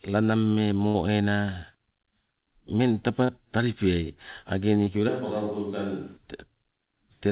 la nammee mo ena ummeng taba taliopeai age la niike pagau koi ulikang